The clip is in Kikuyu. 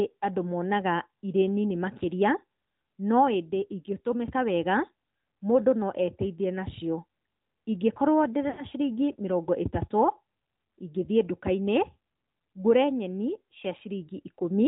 andũ monaga irĩ nini makĩria, no ĩndĩ ingĩtũmĩka wega, mũndũ noeteithie nacio. Ingĩkorwo ndĩ ciringi mĩrongo ĩtatũ, ngũthiĩ nduka-inĩ, ngũre nyeni cia ciringi ikũmi,